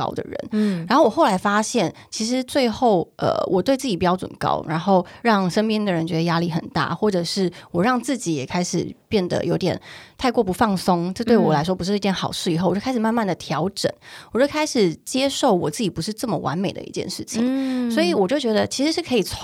高的人。嗯，然后我后来发现，其实最后呃，我对自己标准高，然后让身边的人觉得压力很大，或者是我让自己也开始变得有点。太过不放松，这对我来说不是一件好事。以后我就开始慢慢的调整，我就开始接受我自己不是这么完美的一件事情。嗯，所以我就觉得其实是可以